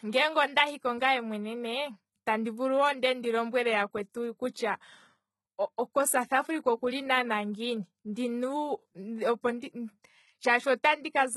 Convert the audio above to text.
ngeenge onda hiko ngaye mwene nee, tandi vulu ndee ndi lombwele yakwetu kutya kosouth africa okuli naana ngiini, ndina, shaashi otandi kazako